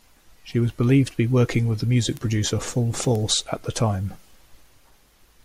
She was believed to be working with music producer Full Force at the time.